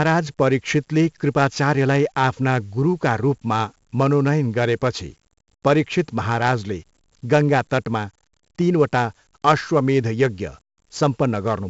महाराज परीक्षितले कृपाचार्यलाई आफ्ना गुरुका रूपमा मनोनयन गरेपछि परीक्षित महाराजले गङ्गा तटमा तिनवटा अश्वमेध यज्ञ सम्पन्न गर्नुभयो।